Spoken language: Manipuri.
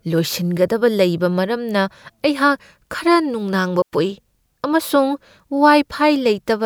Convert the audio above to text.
ꯂꯣꯏꯁꯤꯟꯒꯗꯕ ꯂꯩꯕ ꯃꯔꯝꯅ ꯑꯩꯍꯥꯛ ꯈꯔ ꯅꯨꯡꯅꯥꯡꯕ ꯄꯣꯛꯏ, ꯑꯃꯁꯨꯡ ꯋꯥꯏꯐꯥꯏ ꯂꯩꯇꯕ